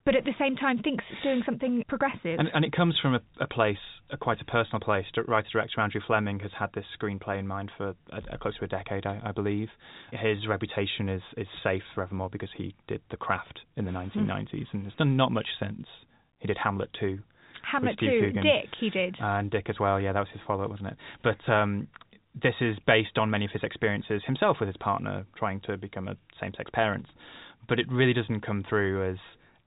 but at the same time thinks it's doing something progressive. And, and it comes from a, a place, a, quite a personal place. Writer director Andrew Fleming has had this screenplay in mind for a, a close to a decade, I, I, believe. His reputation is is safe forevermore because he did The Craft in the 1990s mm. and it's done not much since. He did Hamlet 2. Hamlet 2. Dick, he did. And Dick as well. Yeah, that was his follow up, wasn't it? But um, this is based on many of his experiences himself with his partner trying to become a same sex parent. But it really doesn't come through as